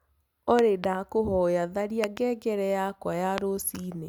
olly ndakuhoya tharĩa ngengere yakwa ya rucĩĩni